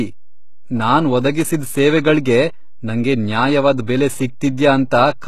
ನಾನ್ ಒದಗಿಸಿದ್ ಸೇವೆಗಳ್ಗೆ ನಂಗೆ ನ್ಯಾಯವಾದ್ ಬೆಲೆ ಸಿಗ್ತಿದ್ಯಾ ಅಂತ